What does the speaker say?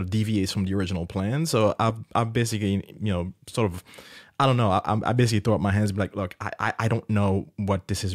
of deviates from the original plan. So I've I've basically you know sort of I don't know. I, I basically throw up my hands, be like, look, I, I I don't know what this is